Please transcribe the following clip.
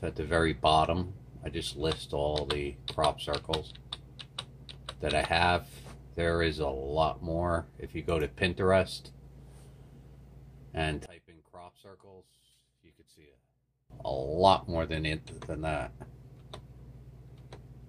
At the very bottom, I just list all the crop circles that I have. There is a lot more. If you go to Pinterest and type in crop circles, you could see a, a lot more than it than that.